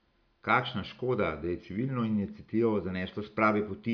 Kakšna škoda, da je civilno iniciativo zaneslo s prave poti!